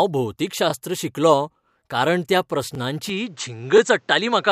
भौतीकशास्त्र शिकलों कारण त्या प्रस्नांची झिंग चडटाली म्हाका.